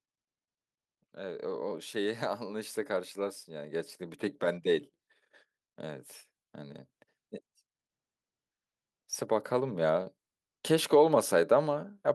Evet, o, o şeyi anlayışla karşılarsın yani. Gerçekten bir tek ben değil. Evet. Hani neyse bakalım ya. Keşke olmasaydı ama yapacak